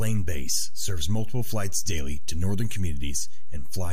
base serves multiple flights daily to northern communities and fly-in